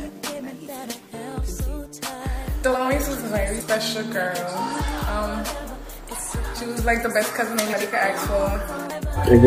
Delores was a very special girl. Um, she was like the best cousin anybody could ask for. It